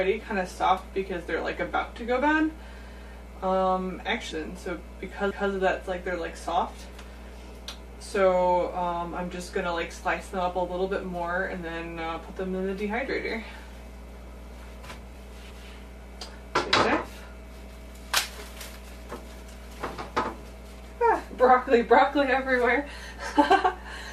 kind of soft because they're like about to go bad. Um, actually, frozen, so because of that, it's like they're like soft. So um, I'm just gonna like slice them up a little bit more and then uh, put them in the dehydrator. Ah, broccoli, broccoli everywhere.